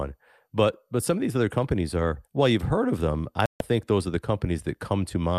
one. But but some of these other companies are well, you've heard of them. I think those are the companies that come to